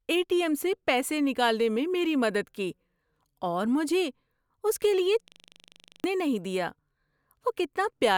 اے T M سے پیسے نکالنے میں میری مدد کی اور مجھے اس کے لیے نہیں دیا۔ وہ کتنا پیارا